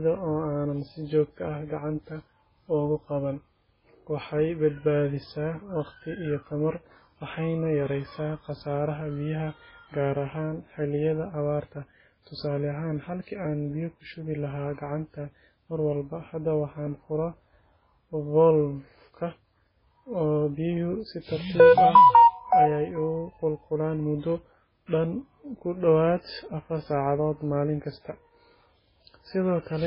iyada oo aanan si joogto ah gacanta uga qaban. Waxay badbaadisaa wakhti iyo tamar, waxayna yareysaa khasaaraha biyaha gaar ahaan xilliyada abaarta. Tusaale ahaan, halkii aan biyo ku shubi lahaa gacanta mar walba, hadda waxaan furo valve-ka oo biyuhu si tartiib ah ayay u qulqulaan muddo dhan ku dhowaad afar saacadood maalin kasta. Sidoo kale